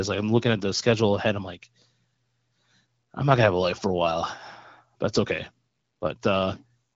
like I'm looking at the schedule ahead. I'm like, I'm not gonna have a life for a while. That's okay. But uh,